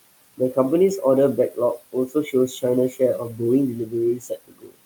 the company's order backlog also shows China's share of Boeing deliveries set to grow